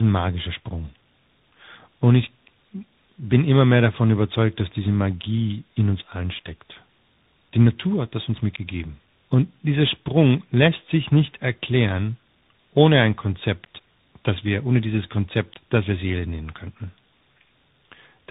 ein magischer Sprung. Und ich bin immer mehr davon überzeugt, dass diese Magie in uns allen steckt. Die Natur hat das uns mitgegeben. Und dieser Sprung lässt sich nicht erklären ohne ein Konzept, das wir, ohne dieses Konzept, das wir Seele nennen könnten. Da